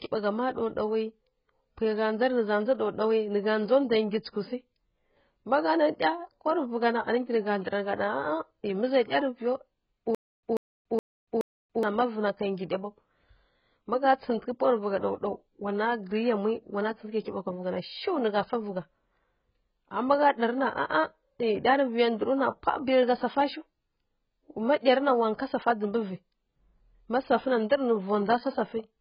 gha má daw-daw pwai ghandza rǝ ma daw-dawi, nǝ gha ndza ndwa nggyi tsǝghǝ swi, má gha nanǝ ɗya ko rǝ vǝ gha anǝ ɗa mana mǝza ɗya rǝ vǝyaw, ma vǝ na ka nggyi ɗya ɓaw, ma gha tsǝghǝtǝghǝ pawa rǝvǝ gha daw-daw, wana gǝrǝ yamwi wana kyaikyiɓa kwa vǝ gha na shiw nǝ gha fa vǝ gha. Ama ma gha ɗarǝ ɗya rǝ vǝya ndǝrǝw na dya safa shiw, ma ɗya ra na wa nka safa ndzǝ mbǝ vǝ, ma safǝ na ndǝrǝ vondwa sa safǝ.